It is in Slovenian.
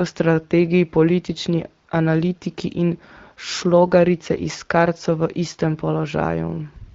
geostrategi, politični analitiki in šlogarice iz kart so v istem položaju.